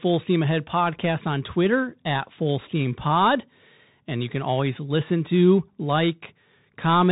Full Steam Ahead podcast on Twitter at Full Steam Pod. And you can always listen to, like, comment,